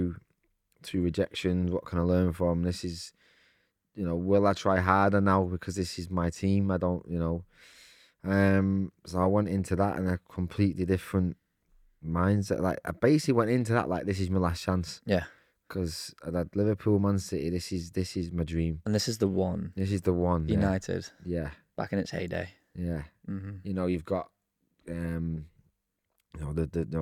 two rejections. What can I learn from this? Is you know, will I try harder now because this is my team? I don't, you know. Um, so I went into that in a completely different mindset. Like I basically went into that like this is my last chance. Yeah. Because that Liverpool, Man City. This is this is my dream. And this is the one. This is the one. United. Yeah. yeah. Back in its heyday. Yeah. Mm-hmm. You know you've got, um, you know the the you